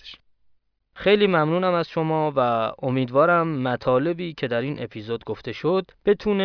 هستش خیلی ممنونم از شما و امیدوارم مطالبی که در این اپیزود گفته شد بتونه